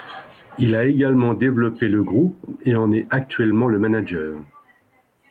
Il a également développé le groupe et en est actuellement le manager.